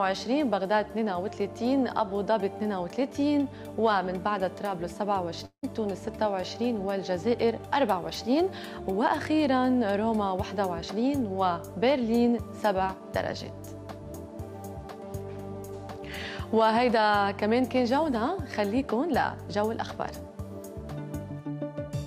22 بغداد 32 أبو ظبي 32 ومن بعدها طرابلس 27 تونس 26 والجزائر 24 وأخيرا روما 21 وبرلين 7 درجات وهيدا كمان كان جونا خليكم لجو الأخبار